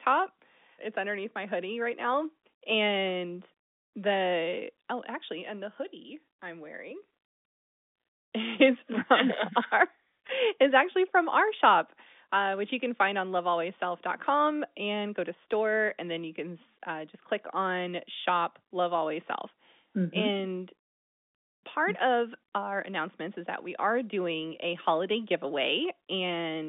top. It's underneath my hoodie right now and the oh actually and the hoodie i'm wearing is from our is actually from our shop uh, which you can find on lovealwaysself.com and go to store and then you can uh, just click on shop love always self mm-hmm. and part mm. of our announcements is that we are doing a holiday giveaway and